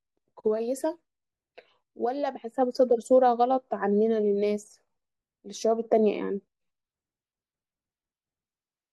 كويسة ولا بحسها بتصدر صورة غلط عننا للناس للشعوب التانية يعني